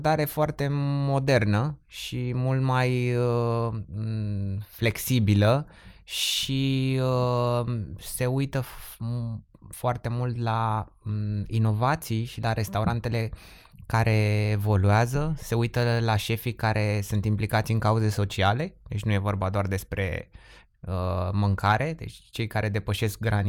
foarte modernă și mult mai uh, mm, flexibilă și uh, se uită f- foarte mult la um, inovații și la restaurantele care evoluează, se uită la șefii care sunt implicați în cauze sociale, deci nu e vorba doar despre uh, mâncare, deci cei care depășesc